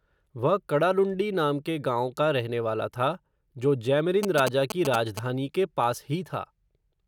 वह कडालुण्डी नाम के गाँव का रहनेवाला था, जो जैमरिन राजा की राजधानी के पास ही था